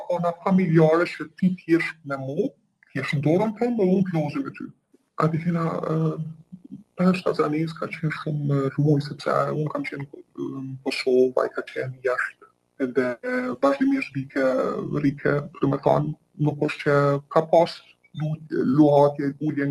ona familjare që ti t'jesh me mu, t'jesh në dorën të më dhe unë t'lozi me ty. A ti t'jena, uh, Për është të ka qenë shumë rrëmoj, sepse unë kam qenë në Kosovë, a i ka qenë jashtë edhe vazhdimisht bike rike, du me thonë, nuk është që ka pas luatje, ullje ngritje,